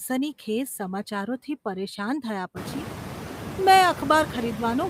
સનસનીખેજ સમાચારોથી પરેશાન થયા પછી મેં અખબાર ખરીદવાનું